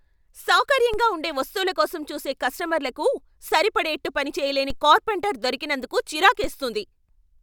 సౌకర్యంగా ఉండే వస్తువుల కోసం చూసే కస్టమర్లకు సరిపడేట్టు పనిచేయలేని కార్పెంటర్ దొరికినందుకు చిరాకేస్తుంది.